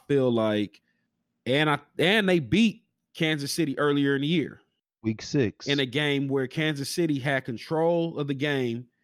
feel like, and I and they beat Kansas City earlier in the year, week six, in a game where Kansas City had control of the game